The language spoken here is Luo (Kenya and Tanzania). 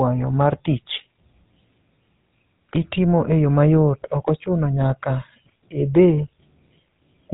kwayo mar tich, itimo e yo mayot. Ok ochuno nyaka idhi